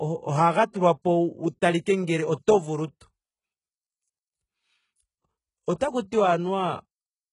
ohaga tulwa po wu talike ngele oto vulu tuu. Otaku tiwa anuwa